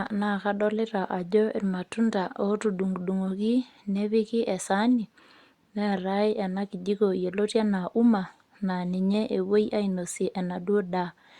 nakadolta ajo irmatunda otudungdungoki nepiki esaani, neetai enakijiko yioloti anaa umma na ninye epuoi ainosie enaduo daa